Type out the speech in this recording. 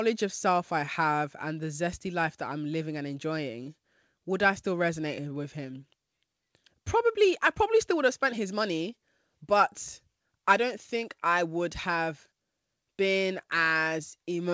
of self I have and the zesty life that I'm living and enjoying, would I still resonate with him? Probably, I probably still would have spent his money, but I don't think I would have been as